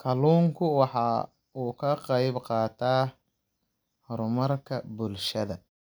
Kalluunku waxa uu ka qayb qaataa horumarka bulshada.